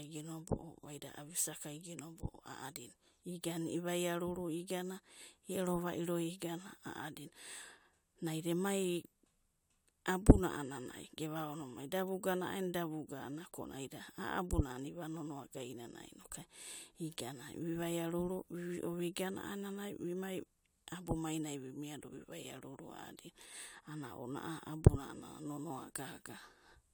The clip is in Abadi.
ge nobo'o, vaida avisakai ge nobo'o a'adina, igana ivaiaruru igana, i'ero vairo igana a'adina, naida emai abuna a'anana ge vaonomai da vugana a'a enanai, da vugana a'a enana, ko naida a'a abuna a'anana iva nonoa gainanai igana vi vaiaruru vigana, a'anana vi mai abumainai vi miado vi vaiaruru a'adina ana ounanai a'a abuna nonoa gaga,